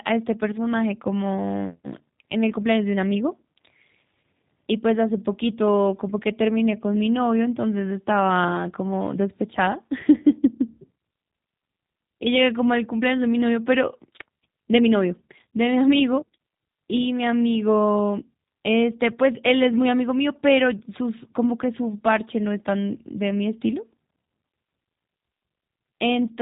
a este personaje como en el cumpleaños de un amigo y pues hace poquito como que terminé con mi novio, entonces estaba como despechada y llegué como al cumpleaños de mi novio, pero de mi novio, de mi amigo. Y mi amigo, este, pues él es muy amigo mío, pero sus, como que su parche no es tan de mi estilo.